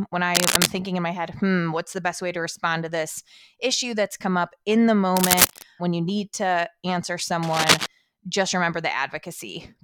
when I am thinking in my head, hmm, what's the best way to respond to this issue that's come up in the moment when you need to answer someone, just remember the advocacy